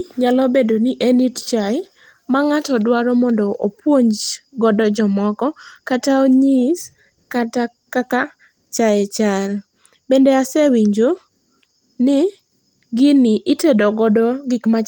nyalo bedo ni en it chae, mang'ato dwaro mondo opuonj godo jomoko, kata onyis kata kaka chae chal. Bende asewinjo ni gini itedo godo gik